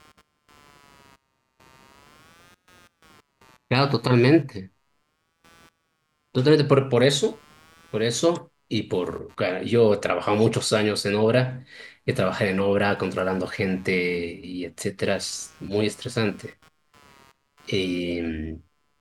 Claro, totalmente. Totalmente por, por eso, por eso y por, claro, yo he trabajado muchos años en obra, he trabajado en obra controlando gente y etcétera, es muy estresante. Eh,